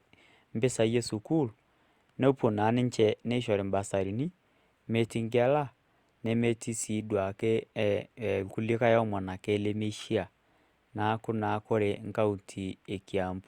impisai e school nepuo naa ninche neishori imbasarini metii nkela nemetii sii duake kulikae omon ake lemeishia neeku ore County e Kiambu